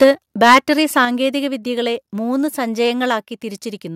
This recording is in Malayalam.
അത് ബാറ്ററി സാങ്കേതികവിദ്യകളെ മൂന്ന് സഞ്ചയങ്ങളാക്കി തിരിച്ചിരിക്കുന്നു.